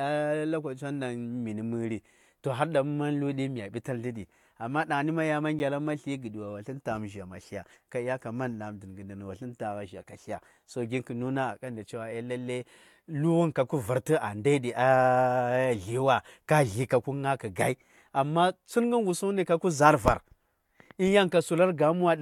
lokaci won ɗaŋ mə ta yi nə mə:ri, hàr dan mə man lu:di mya ɓital mhi. Amma ɗangni ma ɗya mə gyalang mə stl da:gh dən, gitdi-wa slən ngam zha mə slya, ka dya kah man dahn dhn gitɠen wo ngagh zha kə slya. to gin kə nuna a kan da cewa lalle, lu:gən kapkə farkoi a ndai dhi a zliwa, kai, ngirshe tən mha tà gai, ‘amma’ tsingən wusəngni kap-kh za:r kam, in yan kha sula:r gam wa